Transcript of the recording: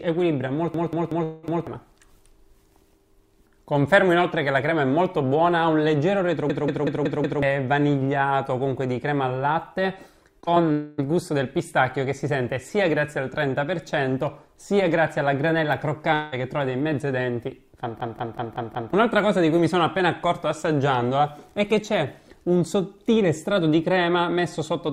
equilibra molto crema. Confermo inoltre che la crema è molto buona, ha un leggero retrogusto eh, vanigliato, comunque di crema al latte con il gusto del pistacchio che si sente sia grazie al 30% sia grazie alla granella croccante che trovate in mezzo ai denti, fantastico. Un'altra cosa di cui mi sono appena accorto assaggiandola eh, è che c'è un sottile strato di crema messo sotto